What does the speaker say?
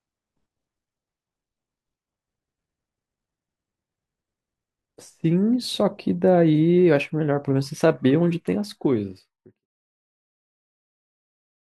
Sim, só que daí eu acho melhor pelo menos você saber onde tem as coisas, porque vai ter várias opções. E